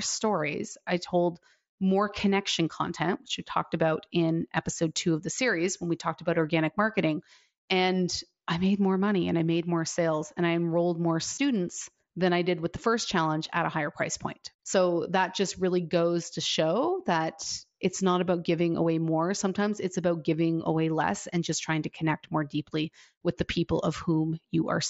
stories. I told more connection content, which we talked about in episode two of the series when we talked about organic marketing. And I made more money and I made more sales and I enrolled more students than I did with the first challenge at a higher price point. So that just really goes to show that it's not about giving away more. Sometimes it's about giving away less and just trying to connect more deeply with the people of whom you are